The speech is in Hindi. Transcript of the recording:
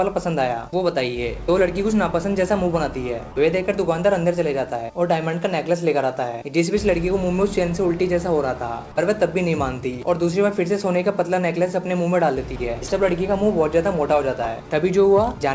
वाला पसंद आया वो बताइए तो लड़की कुछ नापसंद जैसा मुंह बनाती है वे देखकर दुकानदार अंदर चले जाता है और डायमंड का नेकलेस लेकर आता है जिस इस लड़की को मुंह में उस चैन से उल्टी जैसा हो रहा था पर वह तब भी नहीं मानती और दूसरी बार फिर से सोने का पतला नेकलेस अपने मुंह में डाल लेती है इस सब लड़की का मुंह बहुत ज्यादा मोटा हो जाता है तभी जो हुआ